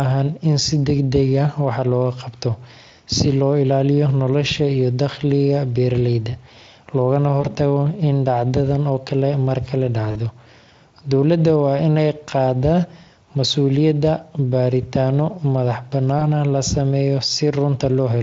baahan in si degdeg ah wax looga qabto si loo ilaaliyo nolosha iyo dakhliga beeraleyda, loogana hortago in dhacdadan oo kale mar kale dhacdo. Dowladda waa inay qaaddaa masuuliyadda, baaritaanno madax-bannaanna la sameeyo si runta loo